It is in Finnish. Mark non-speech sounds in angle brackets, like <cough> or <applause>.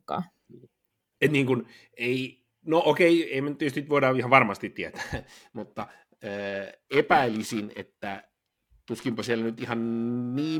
oltukaan. Et niin kun, ei, No okei, okay, emme tietysti voida ihan varmasti tietää, <laughs> mutta äh, epäilisin, että tuskinpa siellä nyt ihan niin